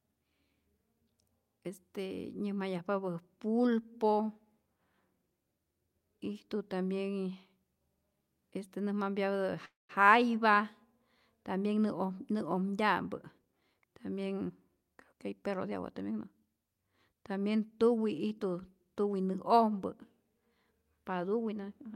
este nyäjmayajapapä pulpo, ijtu tambien este näjmampyatä jaiba, tambien nä'oj nä'ojmtya'mpä, el perro de agua tambien no, tambien tuwi' ijtu tuwi nä'ojmpä, patuwi' nä't